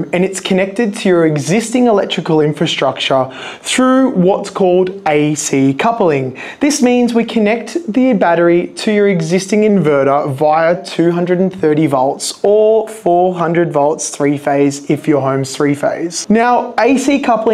and it's connected to your existing electrical infrastructure through what's called AC coupling. This means we connect the battery to your existing inverter via 230 volts or 400 volts three phase if your home's three phase. Now AC coupling